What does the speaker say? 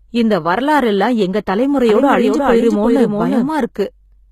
இந்த வரலாறெல்லாம் எங்க தலைமுறையோட அழிஞ்சு போயிருமோன்னு பயமா இருக்கு.